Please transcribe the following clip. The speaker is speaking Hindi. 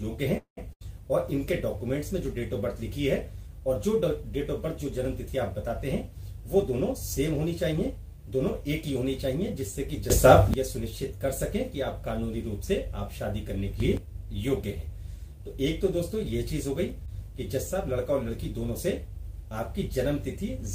योग्य हैं और इनके डॉक्यूमेंट्स में जो डेट ऑफ बर्थ लिखी है और जो डेट ऑफ बर्थ जो जन्म तिथि आप बताते हैं वो दोनों सेम होनी चाहिए दोनों एक ही होनी चाहिए जिससे कि जज साहब यह सुनिश्चित कर सकें कि आप कानूनी रूप से आप शादी करने के लिए योग्य हैं तो एक तो दोस्तों ये चीज हो गई कि जज साहब लड़का और लड़की दोनों से आपकी जन्म तिथि